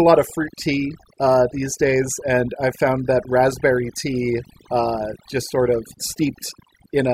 lot of fruit tea uh, these days, and I've found that raspberry tea, uh, just sort of steeped in a